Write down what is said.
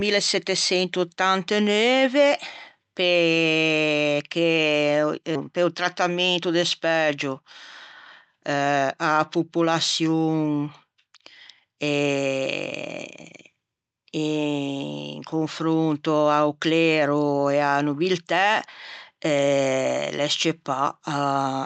millesetteçentottanteneuve perché pe-o trattamento despægio a-a popolaçion e in confronto a-o clero e a nobiltæ l'é scceuppâ a